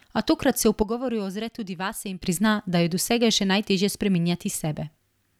A tokrat se v pogovoru ozre tudi vase in prizna, da je od vsega še najteže spreminjati sebe.